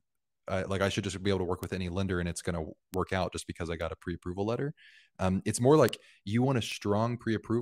uh, like i should just be able to work with any lender and it's going to work out just because i got a pre-approval letter um, it's more like you want a strong pre-approval